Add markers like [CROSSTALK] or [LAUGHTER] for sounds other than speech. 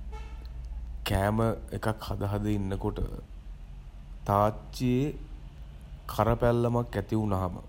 [HESITATION] කෑම එකක් හද හදා ඉන්නකොට [HESITATION] තාච්චියේ [HESITATION] කර පැල්ලමක් ඇති වුණාම